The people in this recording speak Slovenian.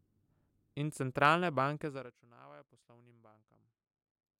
In centralne banke zaračunavajo poslovnim bankam.